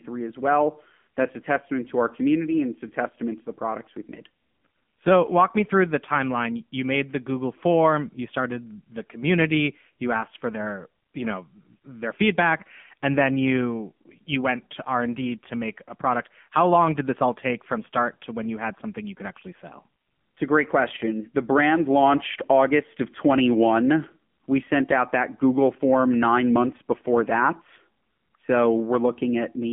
as well that's a testament to our community and it's a testament to the products we've made. So, walk me through the timeline. You made the Google form, you started the community, you asked for their, you know, their feedback, and then you you went to R&D to make a product. How long did this all take from start to when you had something you could actually sell? It's a great question. The brand launched August of 21. We sent out that Google form 9 months before that. So, we're looking at